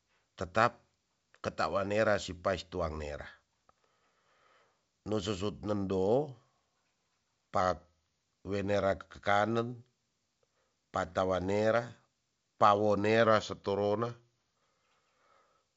tetap ketawa nera si pais tuang nera no sosot nendo pat wenera kanen pata wanera pa wanera si torona